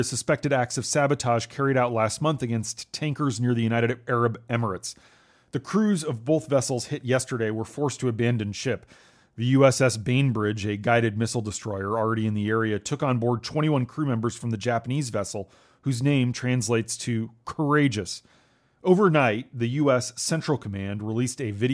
suspected acts of sabotage carried out last month against tankers near the United Arab Emirates. The crews of both vessels hit yesterday were forced to abandon ship. The USS Bainbridge, a guided missile destroyer already in the area, took on board 21 crew members from the Japanese vessel, whose name translates to courageous. Overnight, the U.S. Central Command released a